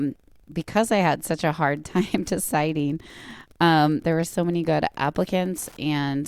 because I had such a hard time deciding, um, there were so many good applicants, and